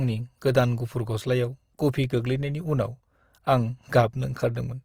आंनि गोदान गुफुर गस्लायाव कफि गोग्लैनायानि उनाव आं गाबनो ओंखारदोंमोन।